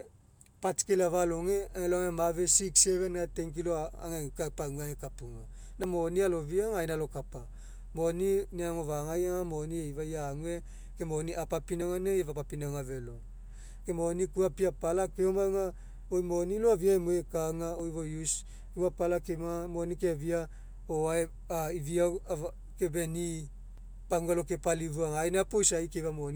patsikele afa aloge agelao gae mafe six seven gae ten kilo ageuka agemai pagua agekapugu, moni aloafia aga gaina alokapa. Moni ina agofa'ai agu moni eifa ia ague moni apapinauga aga fapinauga felo. Ke moni kua apie apala keoma aga oi moni loafia emuai eka aga oi do use kua apala keoma aga o'oae moni keafia ifiao kepeni'i pagua alo kepalifua egaina puo isa keifa moni